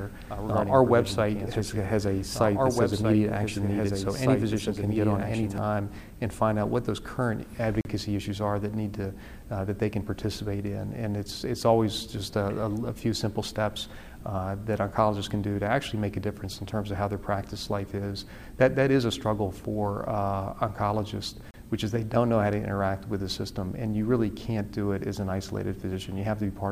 uh, regarding the provision of cancer care. Uh, our website has, has a site that says immediate action needed, so any physician can get on any time and find out what those current advocacy issues are that need to, uh, that they can participate in. And it's, it's always just a, a, a few simple steps uh, that oncologists can do to actually make a difference in terms of how their practice life is. That, that is a struggle for uh, oncologists, which is they don't know how to interact with the system, and you really can't do it as an isolated physician. You have to be part